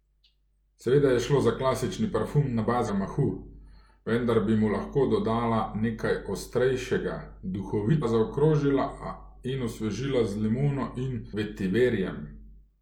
Seveda je šlo za klasični parfum na bazi mahu, vendar bi mu lahko dodala nekaj ostrejšega, duhovitejšega, zaokrožila in osvežila z limono in vetiverjem.